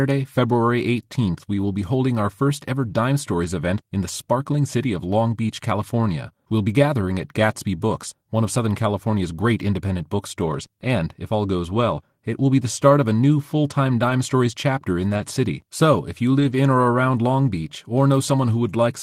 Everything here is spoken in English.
February 18th, we will be holding our first ever Dime Stories event in the sparkling city of Long Beach, California. We'll be gathering at Gatsby Books, one of Southern California's great independent bookstores, and, if all goes well, it will be the start of a new full time Dime Stories chapter in that city. So, if you live in or around Long Beach, or know someone who would like